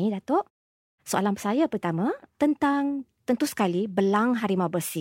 Datuk. Soalan saya pertama tentang tentu sekali Belang Harimau Besi.